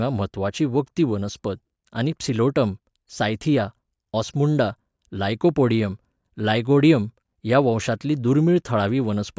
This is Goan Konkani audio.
म्हत्वाचीं वखदी वनस्पत आनी psilotum, cyathea, osmunda, lycopodium, lygodium ह्या वंशांतलीं दुर्मिळ थळावी वनस्पत